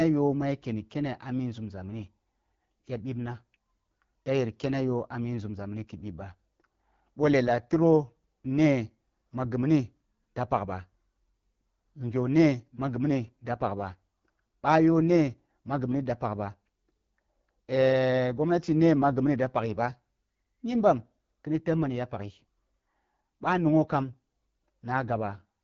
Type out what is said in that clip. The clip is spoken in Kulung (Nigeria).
yoh mu ya ken ni kene ami nzumza mini ya bibna da yei kene yoh ami nzumza mini ki bib ba boh lela tiro neh ma ghi mini da pag ba ngyo neh ma ghi mini da pag ba gomnati ne ma ghi mini da paghi ba nyimbam tuni teh man yah paghi ba ningho kam na gaba